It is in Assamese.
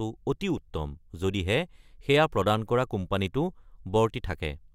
অতি উত্তম, যদিহে সেয়া প্ৰদান কৰা কোম্পানীটো বৰ্তি থাকে।